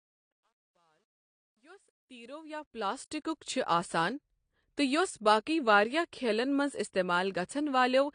چھ اکھ بال یوٚس تیٖرَو یا پلٕاسٹکُک چھُ آسان تہِ یوٚس باقی واریٛاہ کھیلَن منٛز استعمال گژھَن والٮ۪و